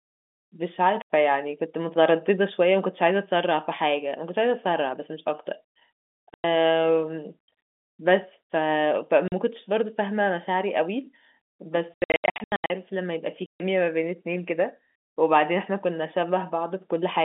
مش عارفة يعني كنت مترددة شوية ما كنتش عايزة أسرع في حاجة ما كنتش عايزة أسرع بس مش أكتر بس ف... فما كنتش برضو فاهمة مشاعري قوي بس احنا عارف لما يبقى في كيمياء ما بين اتنين كده وبعدين احنا كنا شبه بعض في كل حاجة